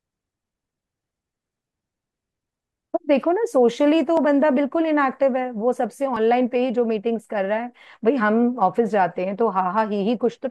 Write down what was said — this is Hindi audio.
पर देखो ना सोशली तो वो बंदा बिल्कुल इनएक्टिव है वो सबसे ऑनलाइन पे ही जो मीटिंग्स कर रहा है भाई हम ऑफिस जाते हैं तो हा हा ही ही कुछ तो